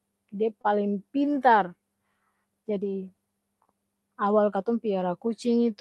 de paleng pintaar, jadi awal katong piara kucing